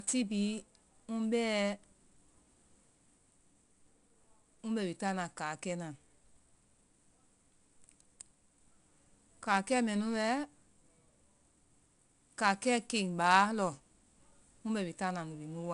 waati bhii ŋbɛɛ ŋbɛ wi taana kaakɛna, kaakɛ mɛnu wɛɛ kaakɛ keŋ bȧa lɔ, ŋ bɛ wi taana wi nu